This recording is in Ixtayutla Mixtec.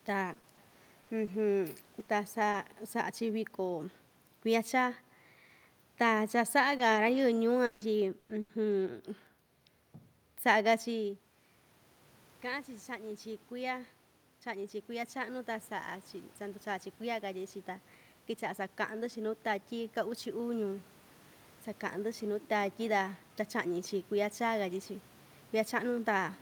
ta ta saa saꞌa‑chi viko kuiya chaa ta cha saꞌa‑ka rayɨɨ ñuu‑ya tyi saꞌa‑ka ‑chi kaꞌan‑chi tyi chaꞌñi‑chi kuiya chaꞌñi‑chi kuiya chaꞌnu ta saꞌa‑chi sanducha‑chi kuiya katyi‑chi ta kichaꞌa sakaꞌa‑ndi chi nuu tatyi ka uchi uu ñuu sakaꞌa‑ndi chii nuu tatyi ta chaꞌñi‑chi kuiya chaa katyi‑chi kiuya chaꞌnu ta